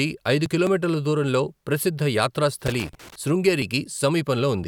ఐదు కిలోమీటర్ల దూరంలో ప్రసిద్ధ యాత్రాస్థలి శృంగేరీకి సమీపంలో ఉంది.